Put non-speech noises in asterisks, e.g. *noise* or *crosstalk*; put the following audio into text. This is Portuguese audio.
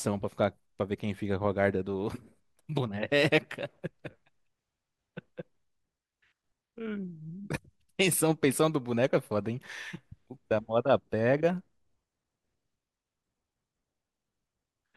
ação pra ficar, para ver quem fica com a guarda do, Boneca. *laughs* Pensão, pensão do boneco é foda, hein? O da moda pega.